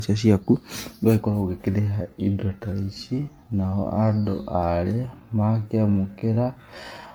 ciaku, ugagĩkorwo ũgĩkĩrĩha indo ta ici. Nao andũ arĩa makĩamũkĩra